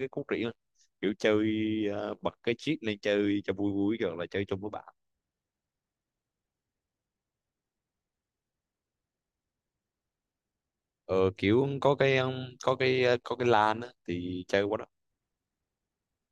cái cốt truyện á. kiểu chơi ờ, bật cái cheat lên chơi cho vui vui rồi là chơi chung với bạn ờ, kiểu có cái um, có cái ờ, có cái LAN á, thì chơi quá đó